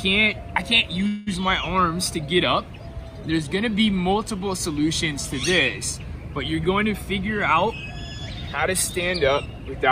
can't, I can't use my arms to get up. There's gonna be multiple solutions to this, but you're going to figure out how to stand up without